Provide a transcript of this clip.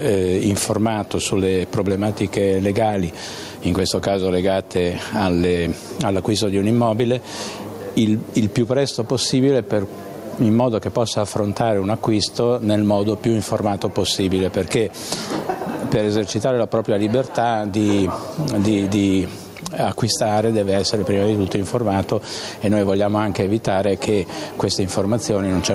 eh, informato sulle problematiche legali, in questo caso legate all'acquisto all di un immobile, il, il più presto possibile per in modo che possa affrontare un acquisto nel modo più informato possibile, perché per esercitare la propria libertà di, di, di acquistare deve essere prima di tutto informato e noi vogliamo anche evitare che queste informazioni in un